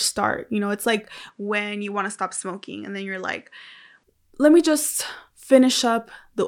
start. You know, it's like when you want to stop smoking and then you're like, let me just finish up the